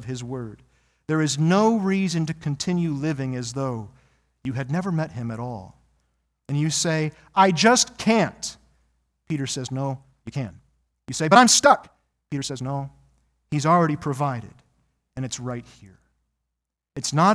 His Word. There is no reason to continue living as though you had never met Him at all. And you say, I just can't. Peter says, No, you can. You say, But I'm stuck. Peter says, No, He's already provided, and it's right here. It's not